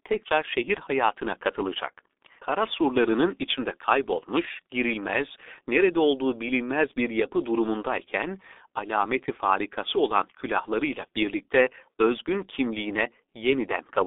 tekrar şehir hayatına katılacak kara surlarının içinde kaybolmuş, girilmez, nerede olduğu bilinmez bir yapı durumundayken alameti farikası olan külahlarıyla birlikte özgün kimliğine yeniden